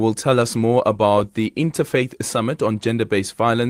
will tell us more about the Interfaith Summit on Gender Based Violence